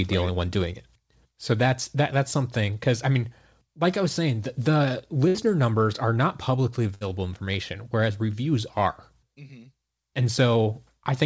the right. only one doing it. So that's that that's something because I mean like I was saying, the, the, listener numbers are not publicly available information, whereas reviews are. Mm-hmm. And so I think